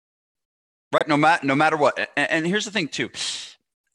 right? No matter no matter what. And, and here's the thing too.